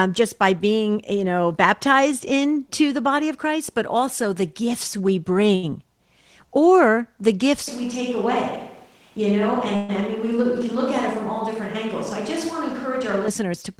just by being you know baptized into the body of christ but also the gifts we bring or the gifts we take away you know and i mean we look we can look at it from all different angles so i just want to encourage our listeners to